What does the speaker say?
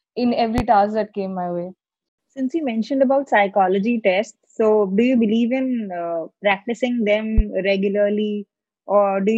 in every task that came my way. Since you mentioned about psychology tests, so do you believe in uh, practicing them regularly, or do